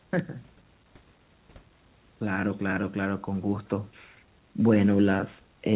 claro, claro, claro, con gusto. Bueno, Blas,